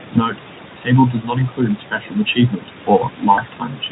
Note: Table does not include 'Special Achievement' or 'Lifetime Achievement'